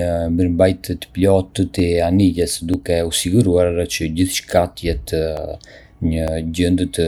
mirëmbajtje të plotë të anijes, duke u siguruar që gjithçka të jetë në gjendje të